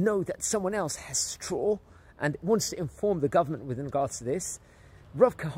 know that someone else has straw and wants to inform the government with regards to this, Rav